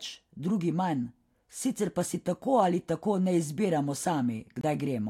drugi manj, sicer pa si tako ali tako ne izbiramo sami, kdaj gremo.